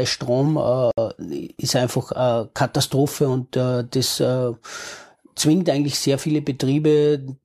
Strom, äh, ist einfach eine äh, Katastrophe und äh, das äh, zwingt eigentlich sehr viele Betriebe,